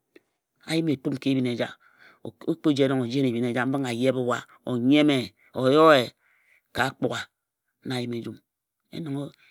a yim etum ka ebhin eja. o ji o ji yen ebhin eja o nyeme. o yoe ka akpugha na a yima ejum. yen nong